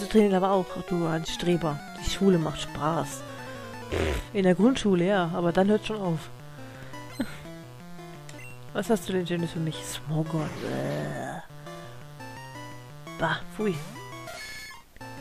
zu trainieren aber auch. du ein Streber. Die Schule macht Spaß. in der Grundschule, ja. Aber dann hört schon auf. Was hast du denn Schönes für mich? Smogon. Äh. Bah, pfui.